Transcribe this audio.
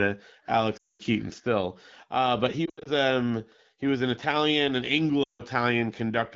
to Alex Keaton still. Uh, but he was um, he was an Italian, an Anglo-Italian conductor.